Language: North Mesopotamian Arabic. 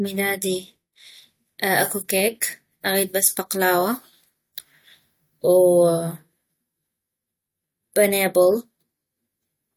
ميلادي اكو كيك اغيد بس بقلاوة وبنيبل